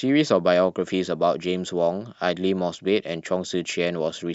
series of biographies about James Wong Aidli Mosbit and Chong Tze Chien was